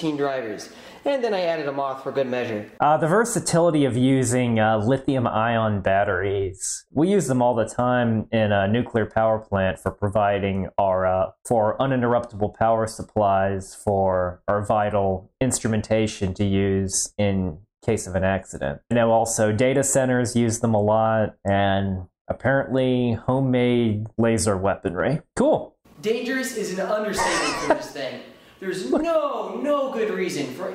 drivers and then I added a moth for good measure. Uh, the versatility of using uh, lithium ion batteries. We use them all the time in a nuclear power plant for providing our uh, for uninterruptible power supplies for our vital instrumentation to use in case of an accident. Now, know also data centers use them a lot and apparently homemade laser weaponry. Cool. Dangerous is an understatement for this thing. There's no, no good reason for